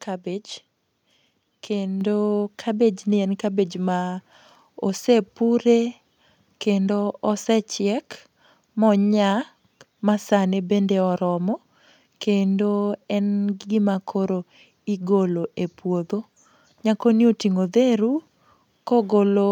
kabich. Kendo kabich ni en kabich ma osepure kendo osechiek ma onyak, ma sane bende oromo. Kendo en gima koro igolo e puodho. Nyako ni oting'o odheru ka ogolo